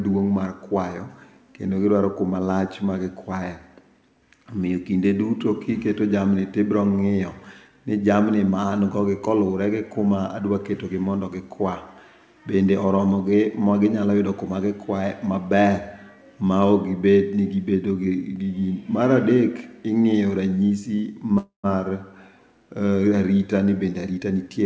maduong mar kwayo kendo gidwaro kuma lach magikwaye omiyo kinde duto kiketo jamni tibiro ngiyo ni jamni ma an go gi, kolure gi kuma adwa ketogi mondo gikwa, bende oromogi maginyalo yudo kuma gikwaye maber maok gibed ni gibedo gi...mar adek ingiyo ranyisi mar arita nibende arita nitiere